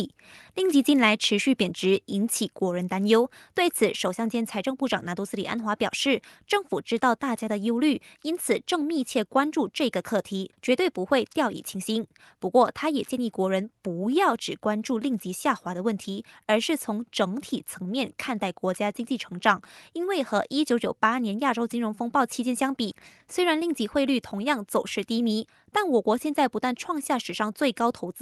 令吉近来持续贬值，引起国人担忧。对此，首相兼财政部长拿杜斯里安华表示，政府知道大家的忧虑，因此正密切关注这个课题，绝对不会掉以轻心。不过，他也建议国人不要只关注令吉下滑的问题，而是从整体层面看待国家经济成长。因为和1998年亚洲金融风暴期间相比，虽然令吉汇率同样走势低迷。但我国现在不但创下史上最高投资